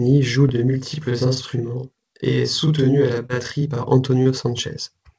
joue de multiples instruments, et est soutenu à la batterie par Antonio Sanchez.